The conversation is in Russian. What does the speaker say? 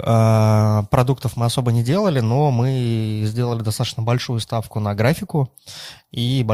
э, продуктов мы особо не делали, но мы сделали достаточно большую ставку на графику и